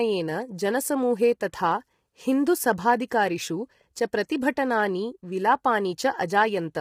निर्णयेन जनसमूहे तथा हिन्दू सभाधिकारिषु च प्रतिभटनानि विलापानि च अजायन्त।